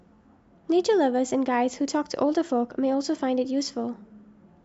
nature lovers and guides who talk to older folk may also find it useful